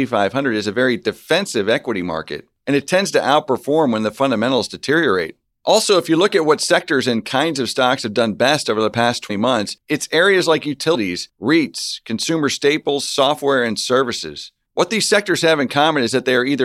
500 is a very defensive equity market, and it tends to outperform when the fundamentals deteriorate. Also, if you look at what sectors and kinds of stocks have done best over the past 20 months, it's areas like utilities, REITs, consumer staples, software, and services. What these sectors have in common is that they are either